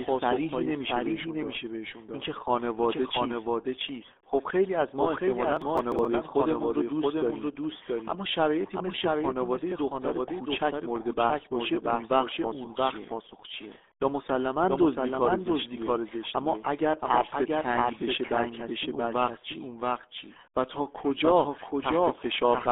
پاسخ های سریحی نمیشه بهشون داد اینکه خانواده چیست خب خیلی از ما احتمالا خانواده خودمون رو دوست داریم اما شرایطی مثل خانواده دختر کوچک مورد بحث باشه اون وقت پاسخ چیه یا مسلما دزدی کار زشتیه اما اگر عرصه تنگ بشه بر کسی اون وقت چی و تا کجا تحت فشار